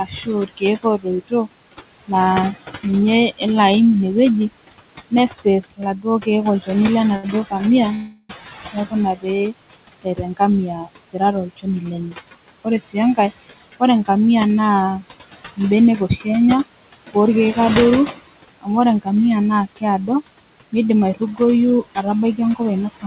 ashu irkeek ootoito laa ninye elo aim ine wueji nesir iladuok keek olchoni lenaduo kamia, neeku Ina pee eeta enkamia isirat tolchoni lenye. ore sii enkae ore enkamia naa benek Oshi Enya oorkeek adoru. amu ore enkamia naa kiado midim airugoyu aatabaiki enkop ainosa nkujit.